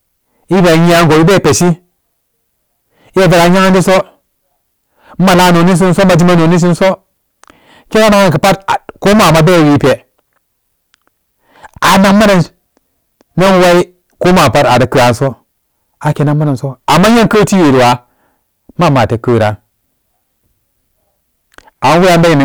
inbe nyiyago wibe peshiiya veran yeganjeso malan noni shiso majimannoni shinso kena nagan ga pat a koma'ama be wiipe anakmanan waikomapat ade ke'aso akenakmananso amma innye in keu tiwenwa ma'ama ate keranan weyan benni